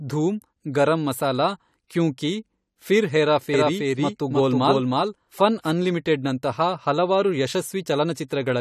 ಧೂಮ್, ಗರಂ ಮಸಾಲಾ, ಕ್ಯೂಂ ಕಿ, ಫಿರ್ ಹೇರಾ ಫೇರಿ ಮತ್ತು ಗೋಲ್ಮಾಲ್, ಫನ್ ಅನ್ಲಿಮಿಟೆಡ್ನಂತಹ ಹಲವಾರು ಯಶಸ್ವಿ ಚಲನಚಿತ್ರಗಳಲ್ಲಿ